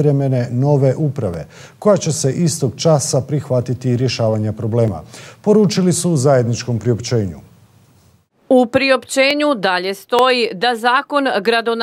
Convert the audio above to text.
privremene nove uprave koja će se istog časa prihvatiti rješavanja problema. Poručili su zajedničkom priopćenju. U priopćenju dalje stoji da zakon